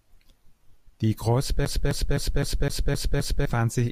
Die Großbäckerei befand sich in